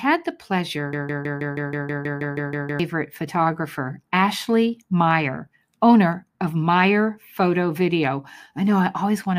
had the pleasure favorite photographer, Ashley Meyer, owner of Meyer Photo Video. I know I always want